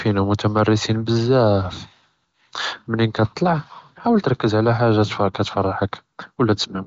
ו מותמרסין בזיאף, מונין קאתוּטלאע חאוול תתרכז עלא חאג׳ה קאתוּפרחכ או תסמע